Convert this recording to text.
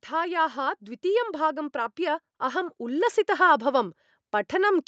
कथायाः द्वितीयं भागं प्राप्य अहं उल्लसितः अभवम्। पठनं